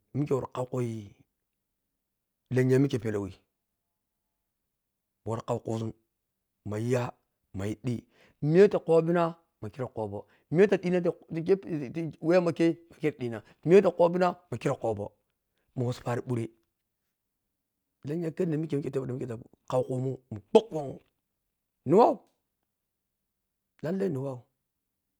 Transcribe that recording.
mikhe wori khaukhui lennye milhe orllou awori khaukhwuzua ma shiya ma dhi miya wah ta khobina miya wah ta dhina ti jiya khe te wahmo ma dhina makhere khobho ma wasi pari bhore lenny mikhi wah ti khenne mikhe dhang mikhe ta ma wasamman mun dhikkhummun nhi wow lalle nhi wow